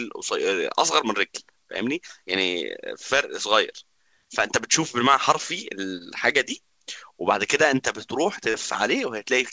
قصي- اصغر من رجل فاهمني يعني فرق صغير فانت بتشوف بالمعنى حرفي الحاجه دي وبعد كده انت بتروح تلف عليه وهتلاقي